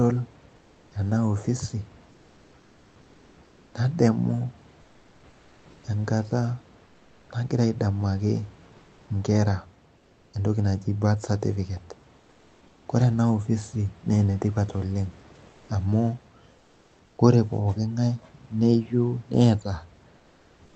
ena opisi nadoli enkata nagira aitaki nkera entoki naji birth certificate na enetipat amu koree pooki ngae neyieu niata